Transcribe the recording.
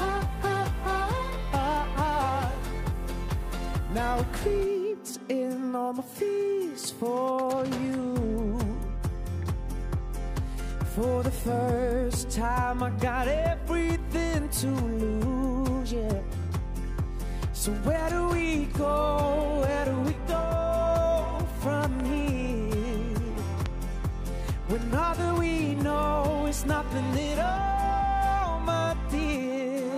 Now it creeps in all my fears for you. For the first time, I got everything to lose, yeah. So where do we go? Where do we go from here? When all that we know is nothing at all, my dear.